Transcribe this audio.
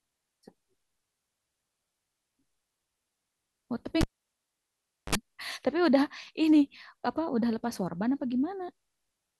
Oh, tapi tapi udah ini apa udah lepas sorban apa gimana?